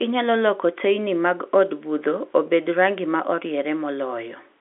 Inyalo loko teyni mag od budho obed rangi ma oriere moloyo